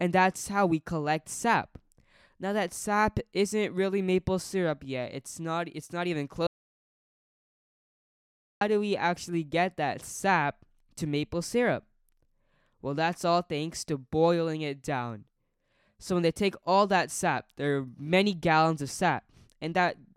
And that's how we collect sap. Now that sap isn't really maple syrup yet. It's not it's not even close do we actually get that sap to maple syrup? Well, that's all thanks to boiling it down. So when they take all that sap, there are many gallons of sap, and that